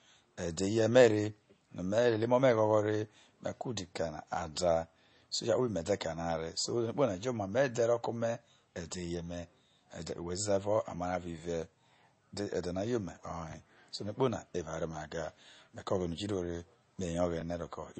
ede eye me re no me ro ede emo me ghogho re me ku udi ka ada isuya kpobi mede kaino a re so ode no ukpona ojo omomo ede rofe ome ede no akpona ojo omomo ede rofe ome edeye me ede kpegbezeza evao amara avo ive ede no a ye ome oye so adebukpo na evawere ome gaga me ke oghene ujiro re me you eghene rike